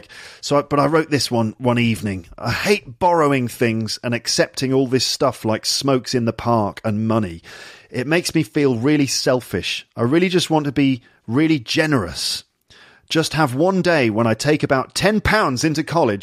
So, but I wrote this one one evening. I hate borrowing things and accepting all this stuff like smokes in the park and money. It makes me feel really selfish. I really just want to be really generous. Just have one day when I take about ten pounds into college